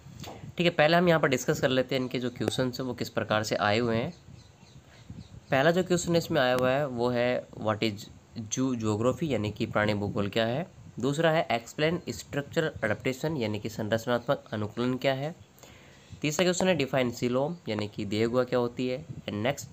ठीक है पहले हम यहाँ पर डिस्कस कर लेते हैं इनके जो क्वेश्चन हैं वो किस प्रकार से आए हुए हैं पहला जो क्वेश्चन इसमें आया हुआ है वो है वाट इज़ जू जोग्राफी यानी कि प्राणी भूगोल क्या है दूसरा है एक्सप्लेन स्ट्रक्चर अडप्टेशन यानी कि संरचनात्मक अनुकूलन क्या है तीसरा क्वेश्चन है डिफाइन सिलोम यानी कि दिए गुआ क्या होती है एंड नेक्स्ट